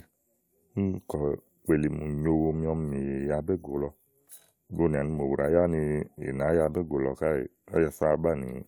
ù nyo uwomi ɔmi mì ya bégù lɔ gonìà ni mo bù ɖo yá ni ì nàá ya bégù lɔ káèè Ájafá àá banìi